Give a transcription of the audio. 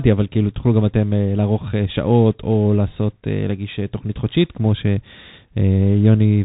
אבל כאילו תוכלו גם אתם לערוך שעות, או לעשות, להגיש תוכנית חודשית, כמו שיוני